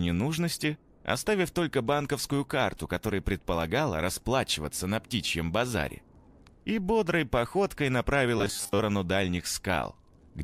ненужности, оставив только банковскую карту, которой предполагала расплачиваться на птичьем базаре. И бодрой походкой направилась в сторону дальних скал,